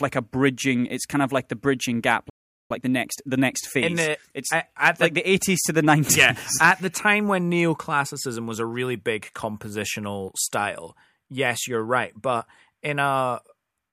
like a bridging. It's kind of like the bridging gap, like the next the next phase. The, it's at, at the, like the eighties to the nineties. Yeah, at the time when neoclassicism was a really big compositional style. Yes, you're right, but in a